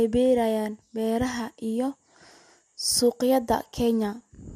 u beryay beeraha iyo suuqyada Kenya.